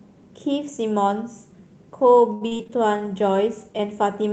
Keith Simmons Koh Bee Tuan Joyce and Fatimah